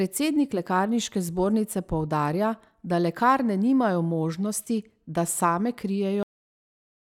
Predsednik lekarniške zbornice poudarja, da lekarne nimajo možnosti, da same krijejo razliko.